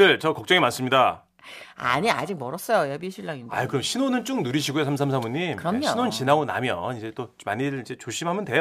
저 걱정이 많습니다. 아니 아직 멀었어요 예비 신랑인데. 아 그럼 신혼은 쭉 누리시고요 삼삼사모님. 네, 그럼요. 신혼 지나고 나면 이제 또 많이들 이제 조심하면